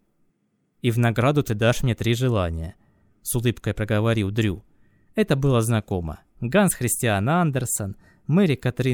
И в награду ты дашь мне три желания с улыбкой проговорил Дрю. Это было знакомо. Ганс Христиан Андерсон, Мэри Катрин